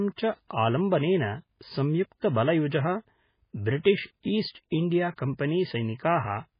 च आलम्बनेन संयुक्तबलयुजः ब्रिटिश् ईस्ट् इण्डियाकम्पनीसैनिकाः